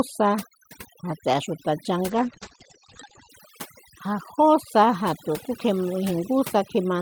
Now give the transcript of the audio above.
sa ja tse'e xuta changá ja jó sa ja tukú kjim ijin ngu sa kjima kjimandá